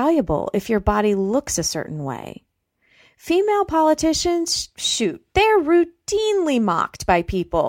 valuable if your body looks a certain way. Female politicians, shoot, they're routinely mocked by people